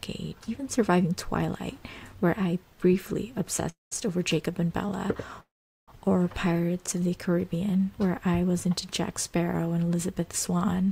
decade, even surviving Twilight, where I briefly obsessed over Jacob and Bella, or Pirates of the Caribbean, where I was into Jack Sparrow and Elizabeth Swann.